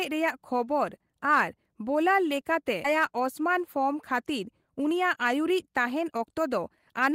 ᱨᱮᱭᱟᱜ ᱠᱷᱚᱵᱚᱨ ᱟᱨ ᱵᱳᱞᱟᱨ ᱞᱮᱠᱟᱛᱮ ᱟᱭᱟᱜ ᱚᱥᱚᱢᱟᱱ ᱯᱷᱚᱨᱢ ᱠᱷᱟᱹᱛᱤᱨ ᱩᱱᱤᱭᱟᱜ ᱟᱹᱭᱩᱨᱤᱡᱽ ᱛᱟᱦᱮᱱ ᱚᱠᱛᱚ ᱫᱚ